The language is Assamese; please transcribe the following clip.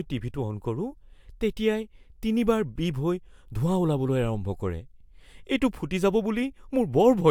টিভিটো অন কৰো তেতিয়াই তিনিবাৰ বিপ হৈ ধোঁৱা ওলাবলৈ আৰম্ভ কৰে। এইটো ফুটি যাব বুলি মোৰ বৰ